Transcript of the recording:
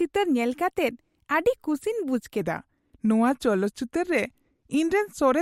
ᱪᱤᱛᱟᱹᱨ ᱧᱮᱞ ᱠᱟᱛᱮᱫ ᱟᱹᱰᱤ ᱠᱩᱥᱤᱧ ᱵᱩᱡᱷ ᱠᱮᱫᱟ ᱾ ᱱᱚᱶᱟ ᱪᱚᱞᱚᱛ ᱪᱤᱛᱟᱹᱨ ᱨᱮ ᱤᱧᱨᱮᱱ ᱥᱚᱨᱮᱥ